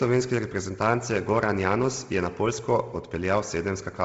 slovenske reprezentance Goran Janus je na Poljsko odpeljal sedem